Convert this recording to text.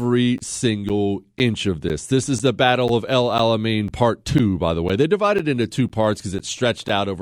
every single inch of this. This is the Battle of El Alamein Part 2, by the way. They divided into two parts because it stretched out over